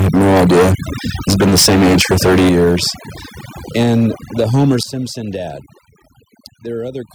have no idea. He's been the same age for 30 years. And the Homer Simpson dad. There are other